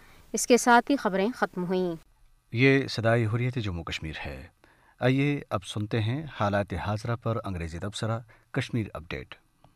اس کے ساتھ خبریں ختم ہوئیں یہ صدائی حریت کشمیر ہے آئیے اب سنتے ہیں حالات حاضرہ پر انگریزی کشمیر اپڈیٹ